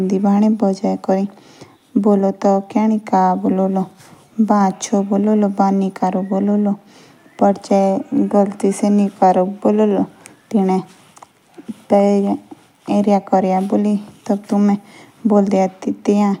तेदि बड़े बजाये कारी।